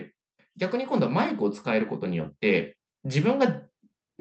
逆に今度はマイクを使えることによって自分が